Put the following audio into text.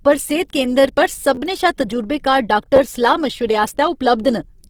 उप्पर सेह्त केंदर पर सभनें शा तजुर्बेकार डाक्टर सलाह् मशवरे आस्तै उपलब्ध न।